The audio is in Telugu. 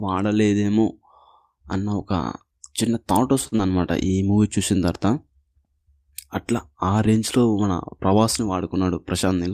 వాడలేదేమో అన్న ఒక చిన్న థాట్ వస్తుందన్నమాట ఈ మూవీ చూసిన తర్వాత అట్లా ఆ రేంజ్లో మన ప్రభాస్ని వాడుకున్నాడు ప్రశాంత్ నీల్